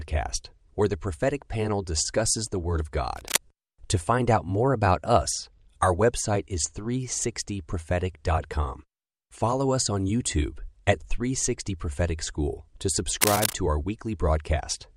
podcast, where the prophetic panel discusses the Word of God. To find out more about us, our website is 360prophetic.com. Follow us on YouTube at 360 Prophetic School to subscribe to our weekly broadcast,